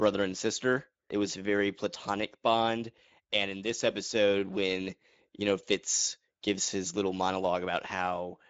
brother and sister. It was a very platonic bond. And in this episode, when, you know, Fitz gives his little monologue about how